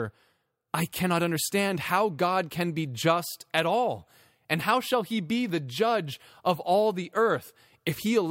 I cannot understand how God can be just at all. And how shall he be the judge of all the earth if he